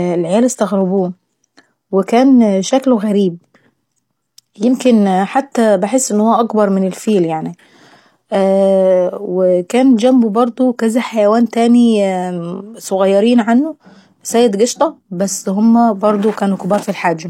كمان استغربوه وكان شكله غريب. ويمكن حتى باحسه اكبر من الفيل يعنيا. وكان جنبه برضه كذا حيوان تاني ظغيرين عنه سيد فقشطة بس هما برضو كانوا كبار في الحجم.